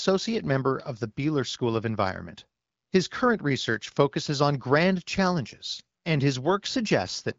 associate member of the Bieler School of Environment. His current research focuses on grand challenges, and his work suggests that